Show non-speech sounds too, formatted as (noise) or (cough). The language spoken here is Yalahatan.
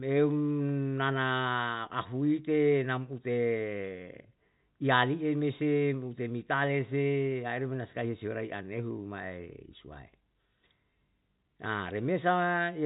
meum nana ahuite nam ute yali'e me se, mute mitale se, aire me na sakai huwera si an ehu mai usuwae, (hesitation) remesa